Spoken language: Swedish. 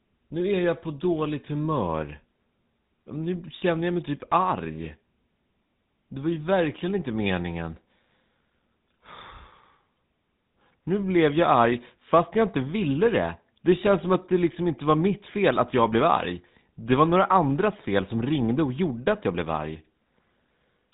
Nu är jag på dåligt humör. Nu känner jag mig typ arg. Det var ju verkligen inte meningen. Nu blev jag arg fast jag inte ville det. Det känns som att det liksom inte var mitt fel att jag blev arg. Det var några andras fel som ringde och gjorde att jag blev arg.